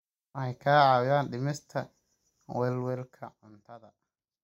Waxay kaa caawinayaan dhimista welwelka cuntada.